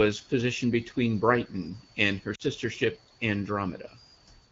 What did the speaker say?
was positioned between "Brighton" and her sister-ship "Andromeda".